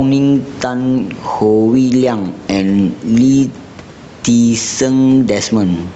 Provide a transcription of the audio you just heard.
Ning Tan Howe Liang and Lee Ti Seng Desmond